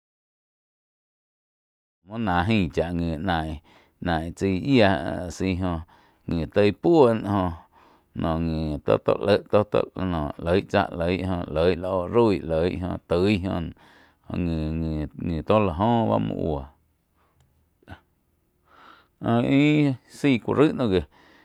chá la gih aí ngi jih noh muoh náh jain cháh ngi nain-nain chai yíah joh ngi toi puó joh noh ngi tó-tó léh tó loig tsá loig, loig la óh roig loi jóh toig jo na oh ngi-ngi-ngi tó la joh ba, muo buoh joh íh-íh zai kú raig noh gi